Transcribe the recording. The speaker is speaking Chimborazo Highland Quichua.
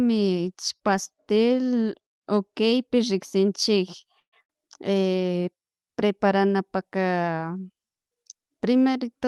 pastel o keypi riksinchik preparana paka primerito